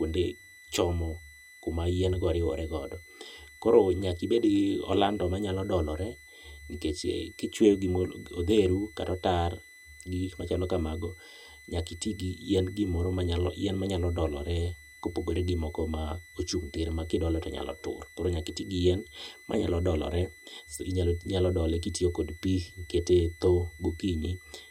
kuonde chomo kuma yien go riworegodo. Koro'nyakibed gi olando manyalo dolore nikech kichweyo gimoro odheru kata otar gi gik machalo kamago nyaki ti gi yien gimoro yien machalo doloro kopogore gi moko mochung' tir ma kidolo to nyalo tur. Koro nyaki ti gi yien manyalo dolore. Inyalo dole kitiyo kod pi ikete e thow gokinyi